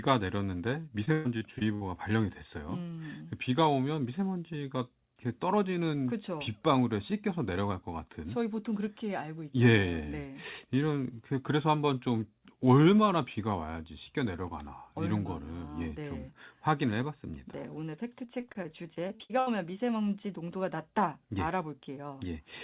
내렸는데 미세먼지 주의보가 발령이 됐어요. 음. 비가 오면 미세먼지가 이렇게 떨어지는 그쵸. 빗방울에 씻겨서 내려갈 것 같은. 저희 보통 그렇게 알고 있죠. 예. 네. 이런 그, 그래서 한번 좀 얼마나 비가 와야지 씻겨 내려가나 이런 얼마나. 거를 예, 네. 좀 확인을 해봤습니다. 네, 오늘 팩트 체크 주제 비가 오면 미세먼지 농도가 낮다 예. 알아볼게요. 예.